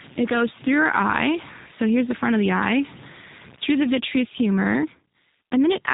It goes through our eye. So here's the front of the eye, through the vitreous humor, and then it